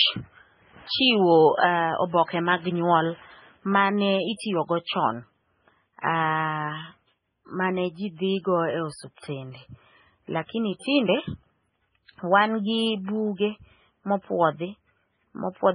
chiwo oboke mag nyuol mane itiyogo chon, mane ji dhigo e osuptende, lakini tinde wan gi buge mopwodhi, mopwodhi